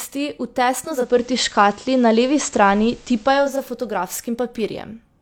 prsti v tesno zaprti škatli na levi strani tipajo za fotografskim papirjem.